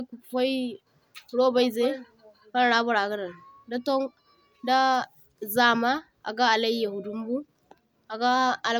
fai robaizai kaŋra burra gadaŋ, da ton da zama aga alayyahu dumbu aga